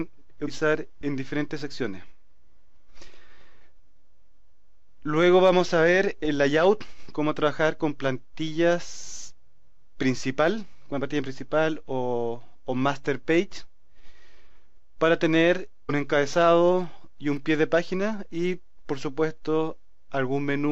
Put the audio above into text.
utilizar en diferentes secciones. Luego vamos a ver el layout, cómo trabajar con plantillas principal una página principal o, o master page para tener un encabezado y un pie de página y por supuesto algún menú